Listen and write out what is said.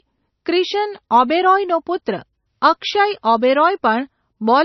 ક્રિશન ઓબેરોયનો પુત્ર અક્ષય ઓબેરોય પણ